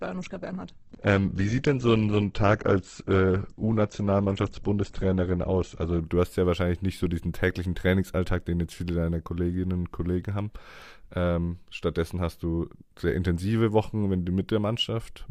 bei Anuschka Bernhardt. Ähm, wie sieht denn so ein, so ein Tag als äh, u bundestrainerin aus? Also du hast ja wahrscheinlich nicht so diesen täglichen Trainingsalltag, den jetzt viele deiner Kolleginnen und Kollegen haben. Ähm, stattdessen hast du sehr intensive Wochen, wenn du mit der Mannschaft,